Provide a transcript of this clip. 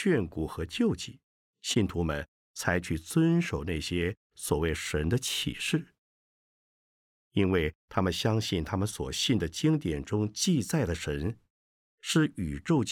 眷顾和救济，信徒们才去遵守那些所谓神的启示，因为他们相信他们所信的经典中记载的神。是宇宙